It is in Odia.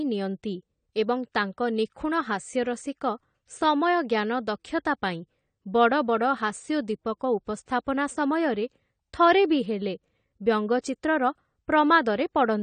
ନିଅନ୍ତି, ଏବଂ ତାଙ୍କ ନିଖୁଣ ହାସ୍ୟରସିକ ସମୟଜ୍ଞାନ ଦକ୍ଷତା ପାଇଁ, ବଡ଼ ବଡ଼ ହାସ୍ୟୋଦ୍ଦୀପକ ଉପସ୍ଥାପନା ସମୟରେ ଥରେ ବି ହେଲେ ବ୍ୟଙ୍ଗଚିତ୍ରର ପ୍ରମାଦରେ ପଡ଼ନ୍ତି